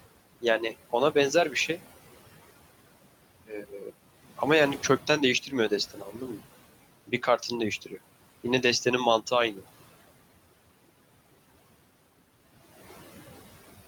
Yani ona benzer bir şey. Ee, ama yani kökten değiştirmiyor desteni anladın mı? Bir kartını değiştiriyor. Yine destenin mantığı aynı.